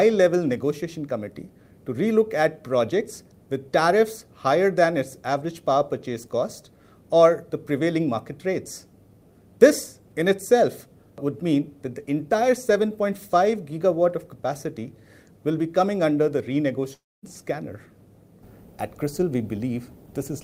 high-level negotiation committee to relook at projects with tariffs higher than its average power purchase cost or the prevailing market rates. This in itself would mean that the entire 7.5 gigawatt of capacity will be coming under the renegotiation scanner. At CRISIL, we believe this is